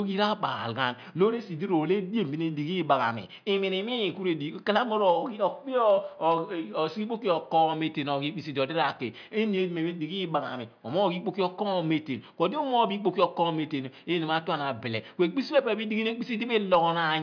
ra baal ghan loor esidi role edien bin esighi libaagha mi iminimiin ku re kala mo ro kpeo osighe ikpoki biin okoom etean esi di odi raki eniamem edighi limahami omoogh ikpoki okoom etean pho eni ma tuan abile kue ekpisi phe pe pho mi dighi ni ekpisi di mi loghonaan